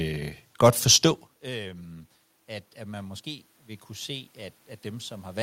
øh, godt forstå, øh, at, at man måske vil kunne se, at, at dem, som har valgt